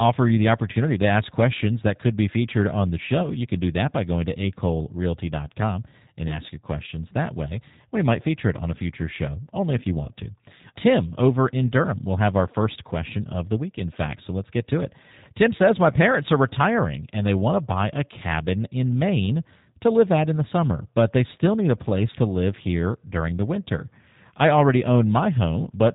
offer you the opportunity to ask questions that could be featured on the show. You can do that by going to acolerealty.com and ask your questions that way. We might feature it on a future show, only if you want to. Tim over in Durham will have our first question of the week, in fact, so let's get to it. Tim says, My parents are retiring and they want to buy a cabin in Maine to live at in the summer, but they still need a place to live here during the winter. I already own my home, but